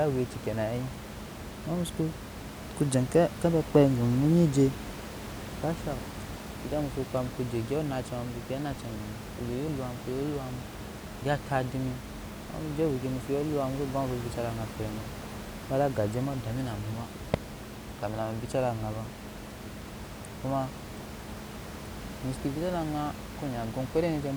awɛci kyɛna hai iinmu suku je ake abe akpai mu nyi je shap shap kpaa egga muso kpaa mukuje. gyep anace ma mu nyi je gyep angemu muku je ya oluwa mu gyaa tatdimi ama mu soko jo obuki mu so ya oluwa mu ba vei vica ede anŋaa eferem kuma agajemu saa dami na muba kami mu vica ede anŋaa ba i seke vica ede anŋaa ko nyɛɛ gan omŋkpede nyini je